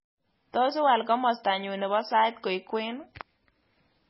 Tos iwaal komastanyu nebo sait koek kwen